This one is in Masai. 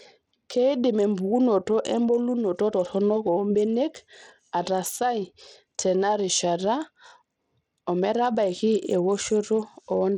Keidim empukunoto embulunoto toronok oo mbanenk ataasai tena rishata ometabaiki ewoshoto oo